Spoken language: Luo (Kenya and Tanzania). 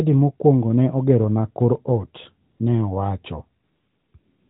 makuongo ne ogerona kor ot" ne owacho